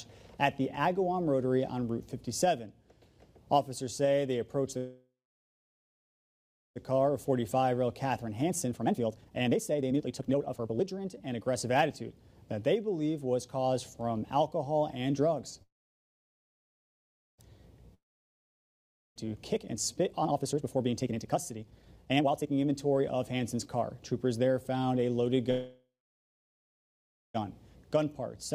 at the Agawam Rotary on Route 57. Officers say they approached the car of 45-year-old Catherine Hanson from Enfield, and they say they immediately took note of her belligerent and aggressive attitude that they believe was caused from alcohol and drugs. to kick and spit on officers before being taken into custody. And while taking inventory of Hanson's car, troopers there found a loaded gun, gun parts,